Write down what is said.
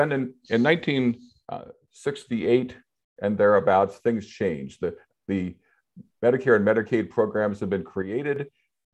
then in, in 1968 uh, and thereabouts, things changed. The, the Medicare and Medicaid programs have been created.